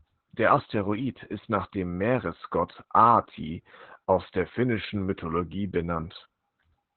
Der Asteroid ist nach dem Meeresgott Ahti aus der finnischen Mythologie benannt.